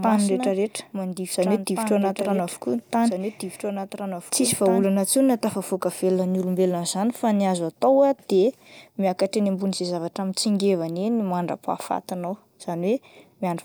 ranomasina mandifitra ny tany rehetra rehetra ,izany hoe difotra ao anaty rano avokoa ny tany, tsisy vahaolana intsony ny ahatavavoaka velona ny olombelona amin'izany fa ny azo atao ah de miakatra eny ambon'ny izay zavatra mitsingevana eny mandrapaha-fatinao, izany hoe miandry